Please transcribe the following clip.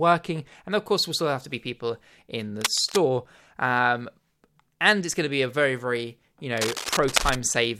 working and of course we'll still have to be people in the store um, and it's going to be a very very you know pro time